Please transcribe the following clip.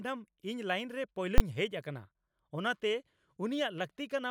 madam, ᱤᱧ line ᱨᱮ ᱯᱳᱭᱞᱳᱧ ᱦᱮᱡᱽ ᱟᱠᱟᱱᱟ, ᱚᱱᱟᱛᱮ ᱩᱱᱤᱭᱟᱜ ᱞᱟᱹᱠᱛᱤ ᱠᱟᱱᱟ